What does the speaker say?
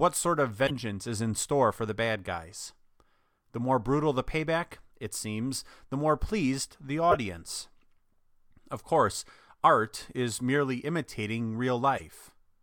what sort of vengeance is in store for the bad guys. The more brutal the payback, it seems, the more pleased the audience. Of course, art is merely imitating real life.